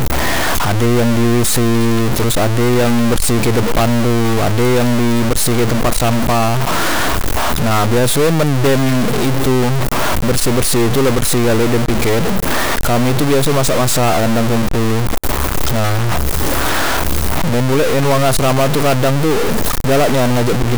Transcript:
ade yang di wese teros ade yang bersike depan tu ade yang di bersike tempat sampah nah biasoe men dem itu berse berse tu la berse gale dem piket kami tu biaso masak masak kan dang kompol tu nah dem pulek wong asrama tu kadang tu galak nian ngajak pegi